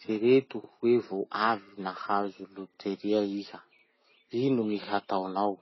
Eritsereto hoe vo avy nahazo loteria iha. Ino gny hataonao?